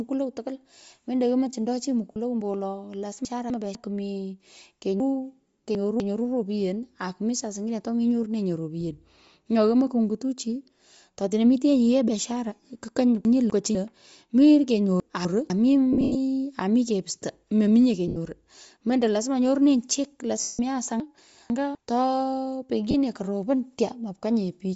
mukuloi tokwal, mendo yomoi chundo chi mukulow, ambo wolo lasma mi, kenyoru ropyen, aku mii saa ingine tomenyoronenyinye ropyen. Nyo omoi konguto chi totino mitenyi yighee biashara, kukony kupkochinyi, lo mi kenyoro. ami, ami kepusto, mominye kenyoro mendo lasma nyorunenyi chik ku lasma mi asis anga to pengine koropon tya mopka nye pich,